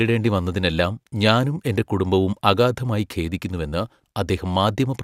നേരിടേണ്ടി വന്നതിനെല്ലാം ഞാനും എന്റെ കുടുംബവും അഗാധമായി ഖേദിക്കുന്നുവെന്ന് അദ്ദേഹം